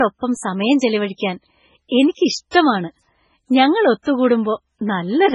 സമയം ചെലവഴിക്കാൻ എനിക്ക് ഇഷ്ടമാണ്. ഞങ്ങൾ ഒത്തുകൂടുമ്പോ നല്ല